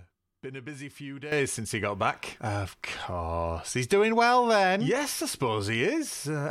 been a busy few days since he got back. Of course. He's doing well then? Yes, I suppose he is. Uh,